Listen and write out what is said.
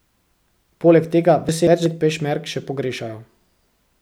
Poleg tega več deset pešmerg še pogrešajo.